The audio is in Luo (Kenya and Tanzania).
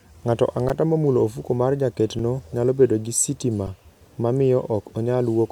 Ng'ato ang'ata momulo ofuko mar jaketno nyalo bedo gi sitima ma miyo ok onyal wuok